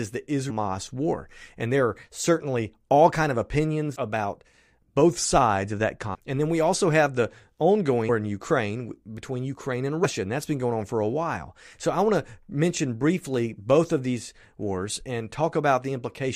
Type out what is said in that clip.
is the Israel Hamas war. And there are certainly all kind of opinions about both sides of that And then we also have the ongoing war in Ukraine between Ukraine and Russia, and that's been going on for a while. So I want to mention briefly both of these wars and talk about the implications